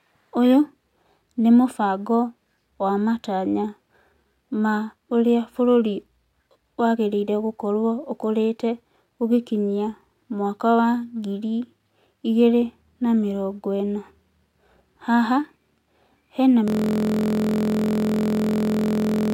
Ũyũ nĩ mũbango wa matanya ma ũrĩa bũrũri wagĩrĩire gũkorwo ũkũrĩte gũgĩkinyia mwaka wa ngiri igĩrĩ na mĩrongo ĩna. Haha, hena